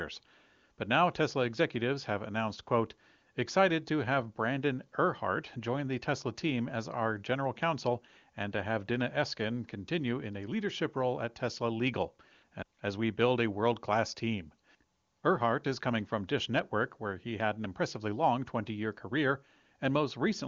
But now Tesla executives have announced, quote, excited to have Brandon Ehrhart join the Tesla team as our general counsel and to have Dina Eskin continue in a leadership role at Tesla Legal as we build a world class team. Ehrhart is coming from Dish Network, where he had an impressively long 20 year career and most recently